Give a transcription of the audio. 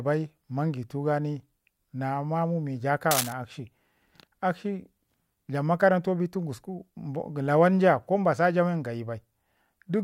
bai man gitu ga na mamau mi ja kawa na akshi, akshi dlam makarantau bi tən gusku lawan ja ko mbasa ja men gayi bai. Duk